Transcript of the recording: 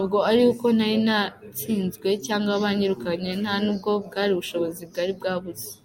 ari uko nari natsinzwe cyangwa banyirukanye nta n’ubwo bwari ubushobozi bwari bwabuze.